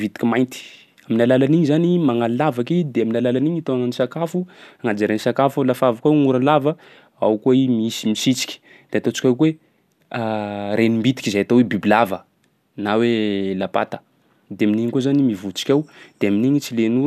vitiky mainty, amin'ny alalan'igny zany i magnano lavaky de amin'ny alalan'igny itohanany sakafo, agnajariany sakafo lafa avy koa moa gny ora lava, ao koa i misy misitriky. De ataontsika koa hoe renim-bitiky izay atao hoe bibilava na hoe lapata. De amin'igny koa zany i mivotriky ao, de amin'igny i tsy len'ora,